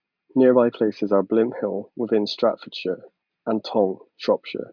Nearby places are Blymhill, within Staffordshire, and Tong, Shropshire.